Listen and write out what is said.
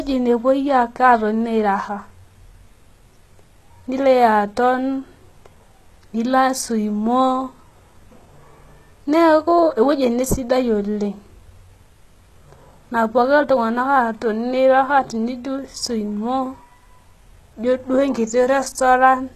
nepuoi ake aatoni auraha. nilo aton nilo swimo, neeku ewueji ene sidai oleng. nilp swimo ijo duo enkiti restaurant